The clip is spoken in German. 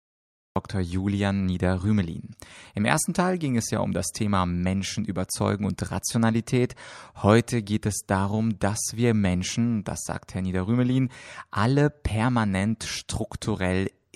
Dr. Julian Niederrümelin. Im ersten Teil ging es ja um das Thema Menschen überzeugen und Rationalität. Heute geht es darum, dass wir Menschen, das sagt Herr Niederrümelin, alle permanent strukturell